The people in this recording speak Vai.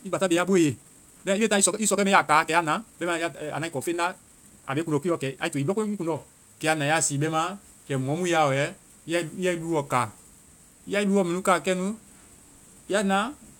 I basaa be ya booe ye. Bɛmãa i be taa-i sɔkɛ mɛ i ya kaa, kɛ ya na. Bɛmãa ya-anda i kɔ feŋda, a bɛ i kuŋndɔkiiɔ. Kɛ a to i lɔkpiŋ kuŋndɔ. Kɛ ya na ya sii bɛma kɛ mɔ mu i ya wɛ ya-ya i lúuɔ káa. Ya i lúuɔ mɛ nu káa kɛnu, ya na.